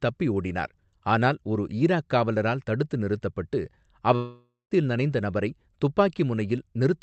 தப்பி ஓடினார், ஆனால் ஒரு ஈராக் காவலரால் தடுத்து நிறுத்தப்பட்டு, இரத்தத்தில் நனைந்த நபரை துப்பாக்கி முனையில் நிறுத்த